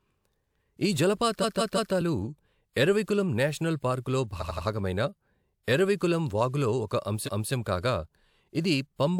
ఈ జలపాతాలు ఎరవికులం నేషనల్ పార్కులో భాగమైన ఎరవికులం వాగులో ఒక అంశం కాగా, ఇది పంబార్